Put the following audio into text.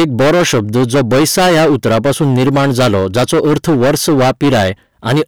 एक बोरो शब्द जो बैसा ह्या उतरापसून निर्माण जालो जाचो अर्थ वर्स वा पिराय, आनी